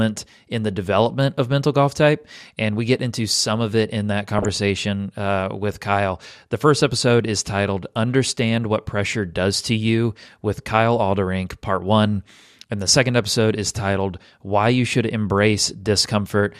in the development of mental golf type, and we get into some of it in that conversation uh, with Kyle. The first episode is titled Understand What Pressure Does to You with Kyle Alderink, Part 1. And the second episode is titled Why You Should Embrace Discomfort